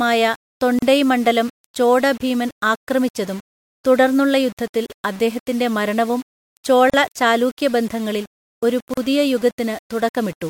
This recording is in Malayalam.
തൊണ്ടൈമണ്ഡലം ചോഡഭീമൻ ആക്രമിച്ചതും തുടർന്നുള്ള യുദ്ധത്തിൽ അദ്ദേഹത്തിന്‍റെ മരണവും ചോള ചാലൂക്യ ബന്ധങ്ങളിൽ ഒരു പുതിയ യുഗത്തിന് തുടക്കമിട്ടു.